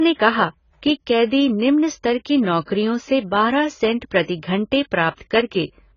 ने कहा कि कैदी निम्न स्तर की नौकरियों से बारह सेंट प्रति घंटे प्राप्त करके